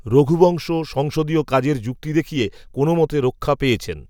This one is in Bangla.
রঘুবংশ, সংসদীয় কাজের যুক্তি দেখিয়ে, কোনওমতে রক্ষা পেয়েছেন